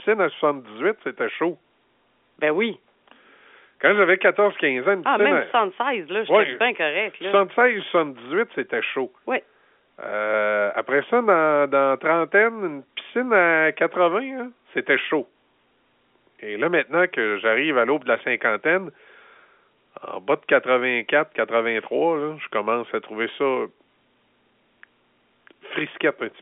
piscine à 78, c'était chaud. Ben oui. Quand j'avais 14-15 ans, une ah, piscine. Ah, même à... 76, là, j'étais bien correct. 76, 78, c'était chaud. Oui. Euh, après ça, dans, dans trentaine, une piscine à 80, hein, c'était chaud. Et là, maintenant que j'arrive à l'aube de la cinquantaine, en bas de 84, 83, là, je commence à trouver ça frisquette un petit